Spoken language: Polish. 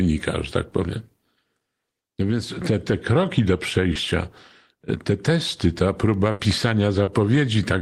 nadajnika, że tak powiem. No więc te, te kroki do przejścia, e, te testy, ta próba pisania zapowiedzi tak